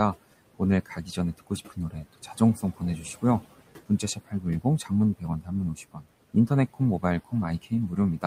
오늘 가기 전에 듣고 싶은 노래 또 자정송 보내주시고요. 문자샵 8910 장문 100원 단문 50원 인터넷 콩 모바일 콩 마이케인 무료입니다.